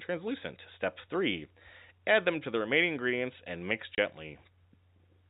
translucent. Step three, add them to the remaining ingredients and mix gently.